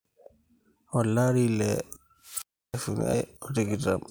olari le 2022